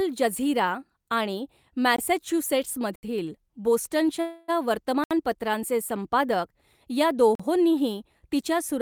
Jazeera आणि Massachusetts मधील बोस्टनच्या वर्तमानपत्रांचे संपादक ह्या दोहोंनीही तिच्या